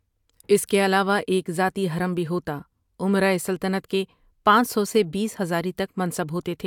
اس کے علاوہ ایک ذاتی حرم بھی ہوتا، امرائے سلطنت کے پانچ سو سے بیس ہزاری تک منصب ہوتے تھے۔